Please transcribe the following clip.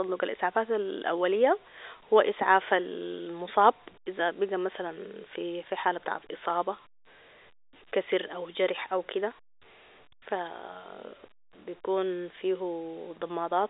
صندوق الإسعافات الأولية هو إسعاف المصاب إذا بيقى مثلا في في حالة إصابة كسر أو جرح أو كده- بكون فيهو ضماضات